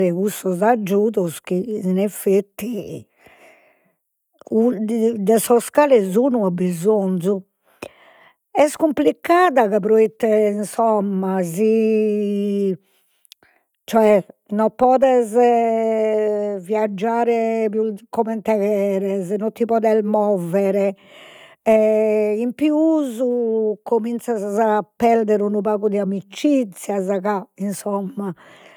cussos aggiudos chi in effetti, de sos cales unu at bisonzu, est cumplicada proite insomma, si cioè non podes viaggiare pius comente cheres, non ti podes mover e in pius cominzas a perder unu pagu de amicizias ca insomma